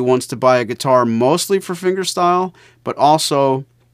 wants to buy a guitar mostly for fingerstyle, but also